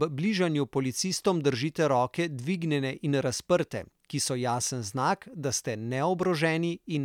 bližanju policistom držite roke dvignjene in razprte, ki so jasen znak, da ste neoboroženi